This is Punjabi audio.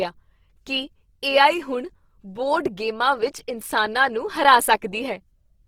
ਕੀ ਏ.ਆਈ. ਹੁਣ ਬੋਰਡ ਗੇਮਾਂ ਵਿੱਚ ਇਨਸਾਨਾਂ ਨੂੰ ਹਰਾ ਸਕਦੀ ਹੈ।